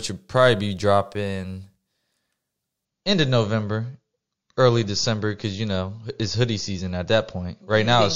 will probably be dropping end of November, early December, because you know it's hoodie season at that point. Right now it's